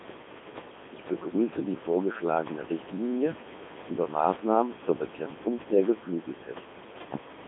Ich begrüße die vorgeschlagene Richtlinie über Maßnahmen zur Bekämpfung der Geflügelpest.